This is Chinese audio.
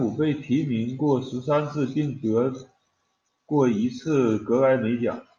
普被提名过十三次并得过一次葛莱美奖。